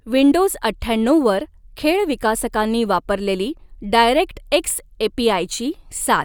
Windows अठ्ठ्याण्णऊवर खेळ विकासकांनी वापरलेली डायरेक्ट एक्स एपीआयची सात.